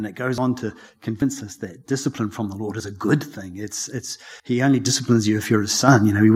it goes on to convince us that discipline from the Lord is a good thing. It's, it's, He only disciplines you if you're His son. You know, He